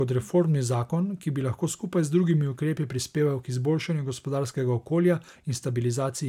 kot reformni zakon, ki bi lahko skupaj z drugimi ukrepi prispeval k izboljšanju gospodarskega okolja in stabilizaciji